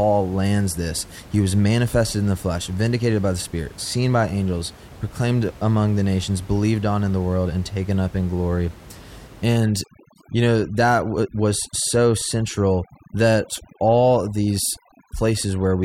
Paul lands this. He was manifested in the flesh, vindicated by the Spirit, seen by angels, proclaimed among the nations, believed on in the world, and taken up in glory. And, you know, that w- was so central that all these places where we